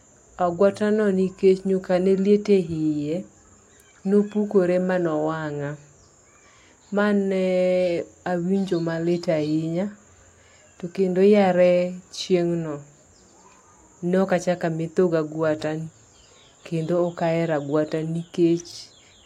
gwata no nikech nyuka ne liete eiye nopukore ma nowang'a mane awinjo malit ahinya. To kendo yare chieng' no nok achak ametho gagwata kendo ok ahero agwata nikech